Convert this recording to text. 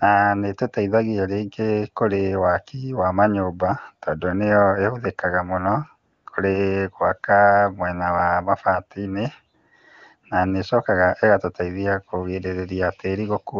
na nĩ tũteithagia rĩngĩ kũrĩ waki wa manyũmba tondũ nĩyo ĩhũthĩkaga mũno harĩ gwaka mwena wa mabati-inĩ na nĩcokaga ĩgatũrigĩrĩria tĩri gũkuo